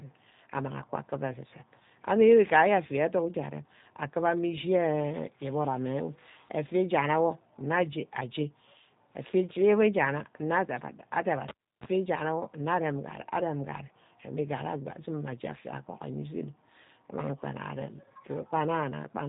amang aka kiba. esep-sep. wor gaje afade aduck arep. akîma íshi iburu ame wer afi ejane wor nne aje-aje. afi íta-wor íjenne nne adep-adep adep-adep. afi ŷane wor nne arem garri arem garri. arem garri awor ago asump garri awor aje affia aye îzenuck. amang ba arep gbanana